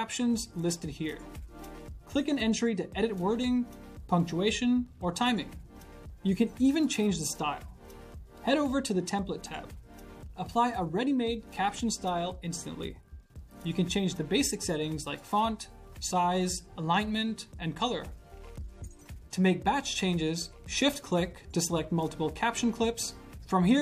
captions listed here click an entry to edit wording, punctuation, or timing. You can even change the style. Head over to the Template tab. Apply a ready-made caption style instantly. You can change the basic settings like font, size, alignment, and color. To make batch changes, shift-click to select multiple caption clips. From here,